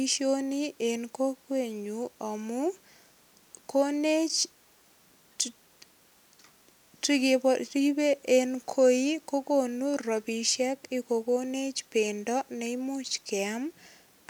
boisioni en kokwenyu amu konech chekeribe en koi ko konu rapisiek, ak kokonech bendo neimuch keam